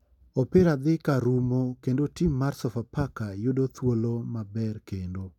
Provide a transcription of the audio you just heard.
Opira dhi karumo kendo tim mar sofa faka yudo thuolo maber kendo ,